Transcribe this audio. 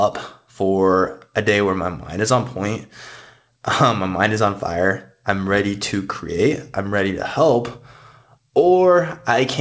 up for a day where my mind is on point. Um, my mind is on fire. I'm ready to create. I'm ready to help. Or I